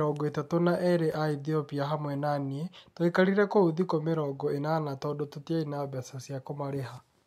mĩrongo ĩtatũ na eri a Ethiopia, hamwe na niĩ, twaikarire kũu thikũ mĩrongo ĩnana tondũ tũtiarĩ na mbeca cia kũmarĩha.